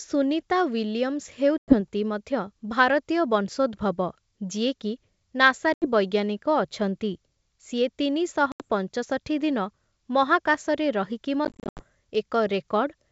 Sunita Williams ହେଉଛନ୍ତି ମଧ୍ୟ ଭାରତୀୟ ବଂଶୋଦ୍ଭବ ଯିଏକି ନାସାରେ ବୈଜ୍ଞାନିକ ଅଛନ୍ତି । ସିଏ ତିନିଶହ ପଞ୍ଚଷଠି ଦିନ ମହାକାଶରେ ରହିକି ମଧ୍ୟ ଏକ ରେକର୍ଡ଼